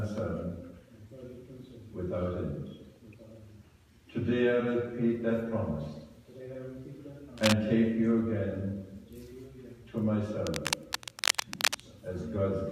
concern without end. Today I repeat that promise and take you again to myself as God's